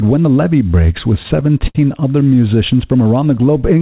When the Levee Breaks with 17 other musicians from around the globe,